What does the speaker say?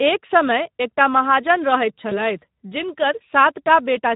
एक समय एकटा महाजन रहैत छलथि जिनकर सातटा बेटा